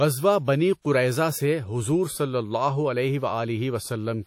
غزوہ بَنِی قُرَیْظَہ سے حضور صلی اللہ علیہ و آلہ و سلم